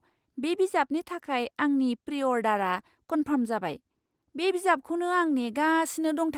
बे बिजाबनि थाखाय आंनि प्रि अर्डारआ कनफार्म जाबाय। बे बिजाबखौनो आं नेगासिनो